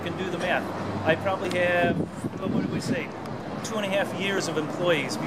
can do the math. I probably have, uh, what do we say, two and a half years of employees